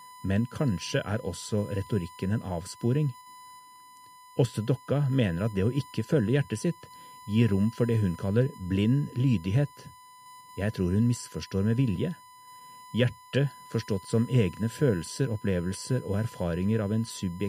men kanskje er også retorikken en avsporing. Åste Dokka mener at det å ikke følge hjertet sitt gir rom for det hun kaller blind lydighet. Jeg tror hun misforstår med vilje. Hjertet, forstått som egne følelser, opplevelser og erfaringer av en subjektiv